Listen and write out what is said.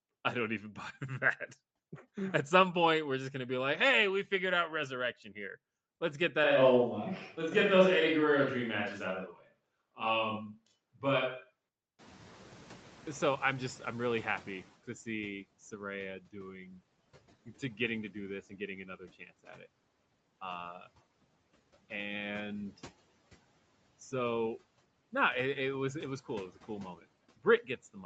I don't even buy that. At some point, we're just gonna be like, "Hey, we figured out resurrection here. Let's get that. Oh my. Let's get those Eddie Guerrero dream matches out of the way." Um, but so I'm just I'm really happy to see Saraya doing to getting to do this and getting another chance at it. Uh, and so no, nah, it, it was it was cool. It was a cool moment. Britt gets the